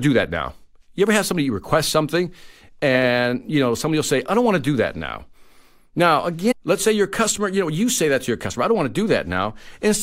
do that now. You ever have somebody request something and, you know, somebody will say, I don't want to do that now. Now, again, Let's say your customer, you know, you say that to your customer, I don't want to do that now. Instead